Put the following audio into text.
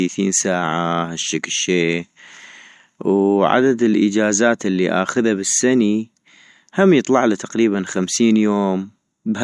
الثيثين ساعة هشكل شي، وعدد الاجازات الي اخذا بالسني ، هم يطلعلا تقرييبا خممسين يوم